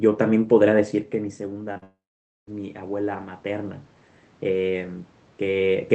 yo también podría decir que mi segunda mi abuela materna. Em, que, que